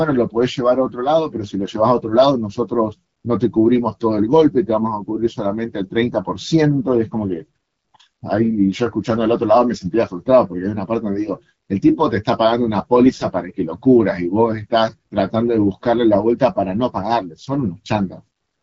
bueno, lo podés llevar a otro lado, pero si lo llevas a otro lado, nosotros no te cubrimos todo el golpe, te vamos a cubrir solamente el 30%. Y es como que Ahí yo escuchando del otro lado me sentía frustrado porque hay una parte donde digo, el tipo te está pagando una póliza para que lo curas y vos estás tratando de buscarle la vuelta para no pagarle. Son unos chantas,